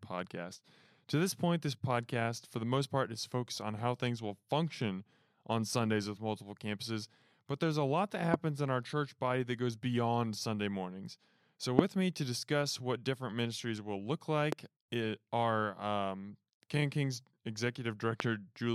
Podcast. To this point, this podcast, for the most part, is focused on how things will function on Sundays with multiple campuses, but there's a lot that happens in our church body that goes beyond Sunday mornings. So, with me to discuss what different ministries will look like it are um, can King's executive director Julie